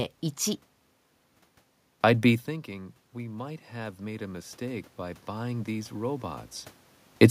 i would be thinking we might have made a mistake by buying these robots. It's